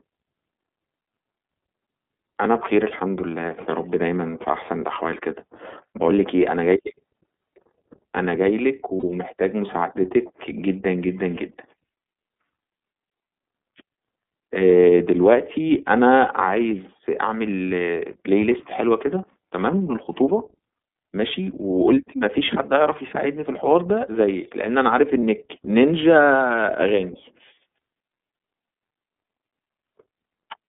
أنا بخير الحمد لله يا رب دايما في أحسن الأحوال كده بقول لك ايه أنا جاي أنا جاي لك ومحتاج مساعدتك جدا جدا جدا آه، دلوقتي أنا عايز أعمل آه، بلاي ليست حلوة كده تمام للخطوبة ماشي وقلت مفيش حد هيعرف يساعدني في الحوار ده زيك لأن أنا عارف إنك نينجا أغاني